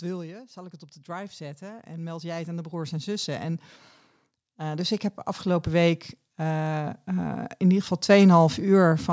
wil je? Zal ik het op de drive zetten? En meld jij het aan de broers en zussen? En, eh, dus ik heb afgelopen week eh, eh, in ieder geval 2,5 uur van